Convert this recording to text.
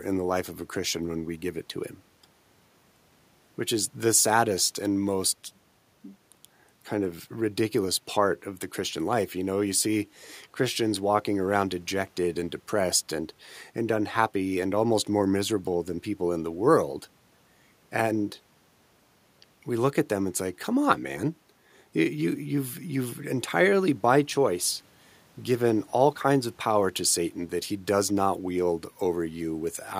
in the life of a Christian when we give it to him, which is the saddest and most kind of ridiculous part of the Christian life. You know, you see Christians walking around dejected and depressed and and unhappy and almost more miserable than people in the world. And we look at them and say, "Come on, man. You, you you've you've entirely by choice given all kinds of power to Satan that he does not wield over you without